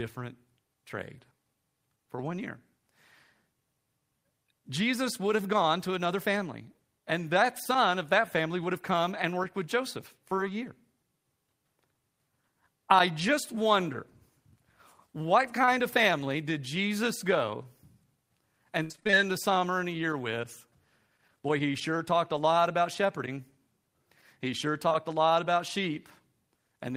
different trade for one year. Jesus would have gone to another family, and that son of that family would have come and worked with Joseph for a year. I just wonder what kind of family did Jesus go and spend a summer and a year with? Boy, he sure talked a lot about shepherding. He sure talked a lot about sheep. And